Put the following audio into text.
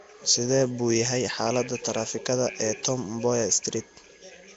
Sidee buu yahay xaalada taraafikada ee Tom Mboya Street?